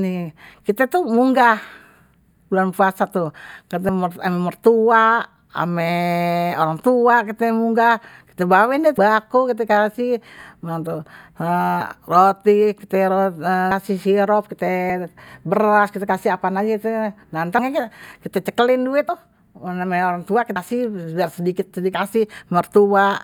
kite tuh munggah. bulan puasa ke mertua ame orang tua kite munggah kite bawain dah tuh sembako kite kasih, roti sirop, kite kasih beras, kite kasih apaan aje deh, nah ntar pulangnye kite cekelin duit deh tuh, namanye orang tua kite kasih, biar sediki sedikit kasih, mertua